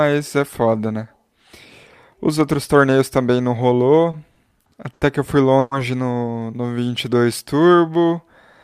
mas é foda, né? Os outros torneios também não rolou. Até que eu fui longe no, no 22 Turbo,